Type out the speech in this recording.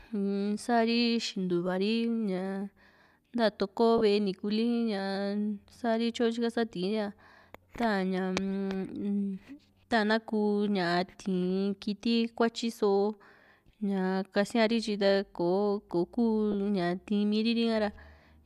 sa´ri xintu´va ri ña nta to´ko ve´e niku li ñaa sa´ri tyo tyika satiri´a ta´a ñaa tana ku tii´n kiti kuatyo soo ña kasiari tyi ña ko kò´o ña tii´nmiri ka ra